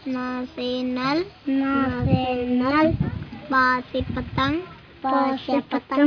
नासे नल नासे नल पासे पतंग पासे पतंग